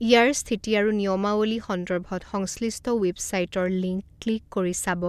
ইয়াৰ স্থিতি আৰু নিয়মাৱলী সন্দৰ্ভত সংশ্লিষ্ট বেৱছাইটৰ লিংক ক্লিক কৰি চাব